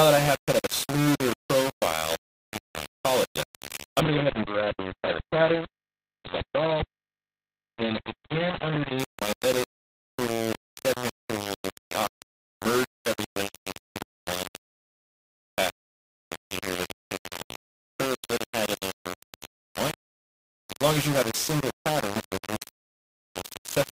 that I have kind of a smoother profile to my collet definition, I'm going to go ahead and grab the entire pattern, select all, and then again underneath my edit tool, segment tool, there's the option to merge everything into one pattern. And you'll see here that it's taken all the three curves that it had in there and merged them into one. As long as you have a single pattern, then this will successfully